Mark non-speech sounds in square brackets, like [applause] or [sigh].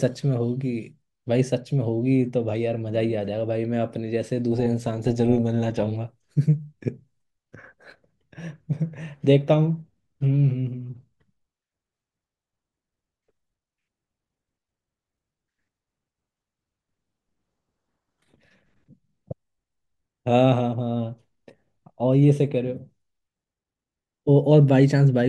सच में होगी भाई सच में होगी तो भाई यार मजा ही आ जाएगा भाई मैं अपने जैसे दूसरे इंसान से जरूर मिलना चाहूंगा [laughs] देखता हूँ हम्म हम्म, हम्म। हाँ हाँ हाँ और ये से करो ओ, और बाई चांस भाई